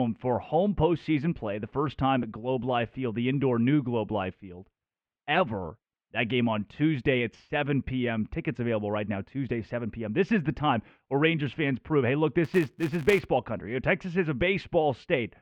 for home postseason play, the first time at Globe Life Field, the indoor new Globe Life Field, ever. That game on Tuesday at 7 p.m. Tickets available right now. Tuesday 7 p.m. This is the time where Rangers fans prove, hey, look, this is this is baseball country. You know, Texas is a baseball state